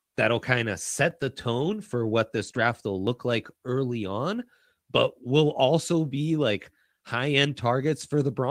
that'll kind of set the tone for what this draft will look like early on, but will also be like high end targets for the